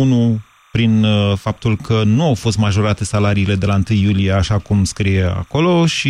unul prin uh, faptul că nu au fost majorate salariile de la 1 iulie, așa cum scrie acolo, și